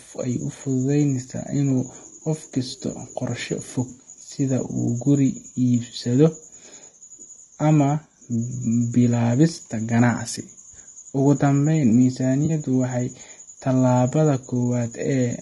ay fududaynesaa in qofku dhisto qorshe fog sida guri iibsasho ama bilaabista ganacsi. Ugu dambayn, miisaaniyaddu waa talaabada koowaad ee